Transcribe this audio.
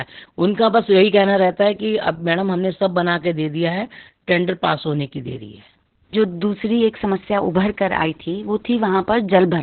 है उनका बस यही कहना रहता है कि अब मैडम हमने सब बना के दे दिया है टेंडर पास होने की देरी है जो दूसरी एक समस्या उभर कर आई थी वो थी वहाँ पर जल